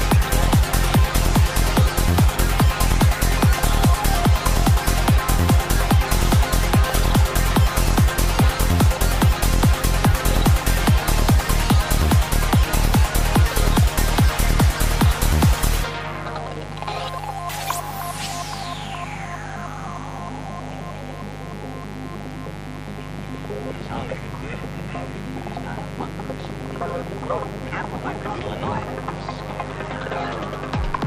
Careful, might be a little